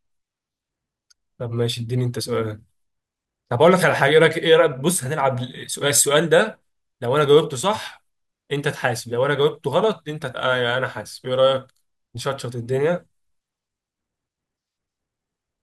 طب ماشي اديني انت سؤال طب اقول لك على حاجه ايه رايك ايه رايك بص هنلعب السؤال السؤال ده لو انا جاوبته صح انت تحاسب لو انا جاوبته غلط انت ت- آه، يعني انا حاسب ايه رايك نشطشط الدنيا